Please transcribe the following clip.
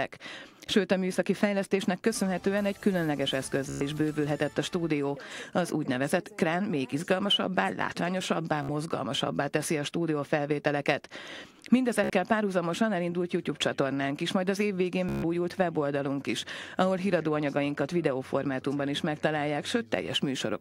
Sőt, a műszaki fejlesztésnek köszönhetően egy különleges eszközzel is bővülhetett a stúdió. Az úgynevezett krán még izgalmasabbá, látványosabbá, mozgalmasabbá teszi a a felvételeket. Mindezekkel párhuzamosan elindult YouTube csatornánk is, majd az év végén megújult weboldalunk is, ahol híradóanyagainkat videóformátumban is megtalálják, sőt teljes műsorokat